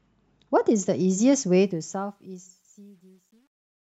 what is the easiest way to South East C D C